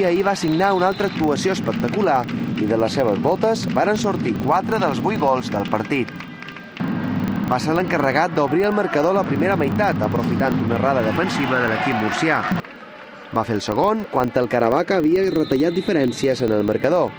ahir va signar una altra actuació espectacular i de les seves botes varen sortir 4 dels 8 gols del partit. Va ser l'encarregat d'obrir el marcador la primera meitat, aprofitant una errada defensiva de l'equip murcià. Va fer el segon quan el Caravaca havia retallat diferències en el marcador.